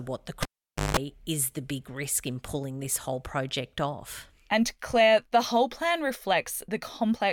what the say is the big risk in pulling this whole project off. And Claire, the whole plan reflects the complex